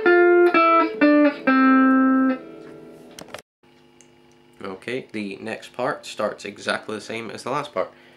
Okay, the next part starts exactly the same as the last part,